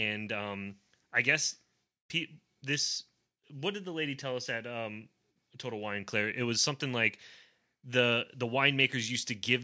and um, I guess Pete, this. What did the lady tell us at um, Total Wine, Claire? It was something like the the winemakers used to give